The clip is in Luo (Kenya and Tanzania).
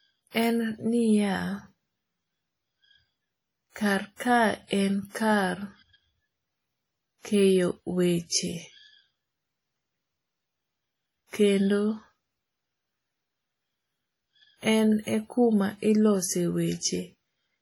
en niya, kar ka en kar keyo weche. Kendo en e kuma ilose weche